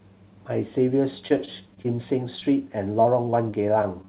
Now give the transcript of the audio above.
My Saviour's Church Kee Seng Street and Lorong One Geylang